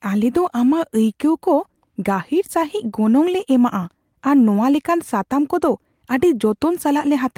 ᱟᱞᱮ ᱫᱚ ᱟᱢᱟᱜ ᱟᱹᱭᱠᱟᱹᱣ ᱠᱚ ᱜᱟᱹᱦᱤᱨ ᱥᱟᱹᱦᱤᱡ ᱜᱚᱱᱚᱝ ᱞᱮ ᱮᱢᱟᱜᱼᱟ ᱟᱨ ᱱᱚᱶᱟ ᱞᱮᱠᱟᱱ ᱥᱟᱛᱟᱢ ᱠᱚᱫᱚ ᱟᱹᱰᱤ ᱡᱚᱛᱚᱱ ᱥᱟᱞᱟᱜ ᱞᱮ